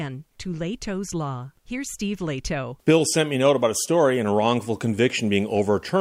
again to Lehto's Law. Here's Steve Lehto. Bill sent me a note about a story and a wrongful conviction being overturned